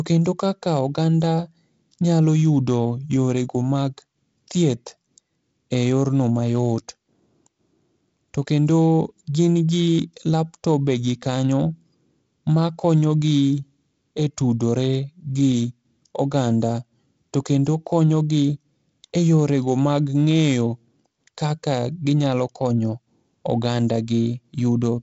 kendo kaka oganda nyalo yudo yorego mag thieth e yorno mayot, to kendo gin gi laptope gi kanyo makonyogi e tudore gi oganda to kendo konyogi e yorego mag ng'eyo kaka ginyalo konyo ogandagi yudo